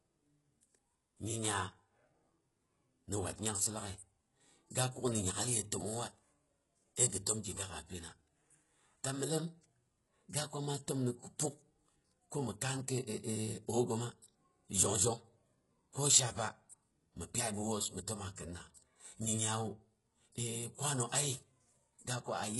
nyi ya, ni wat nyangsi laaghai ga kuk ni nyaal yi timmong wad ai ghi tim kigakha pina. Ta myellem ga kwa ma tim ni puk ko mi kaan kai ooh ghomma jong jong ko shafa mi piyaya mi woos mhi timma khinna, nyiyawu a kwano ayey ga kwaha a